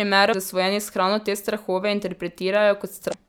primerov zasvojeni s hrano te strahove interpretirajo kot strah